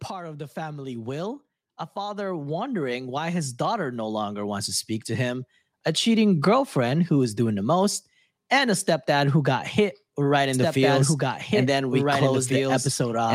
part of the family will, a father wondering why his daughter no longer wants to speak to him, a cheating girlfriend who is doing the most, and a stepdad who got hit right in the feels. And then we close the episode off with